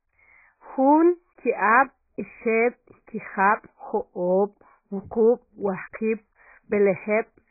jun, ki'ab', ixeb', kijab', jo'oob', wajqiib', wuquub', wajxaqiib', b'elejeeb',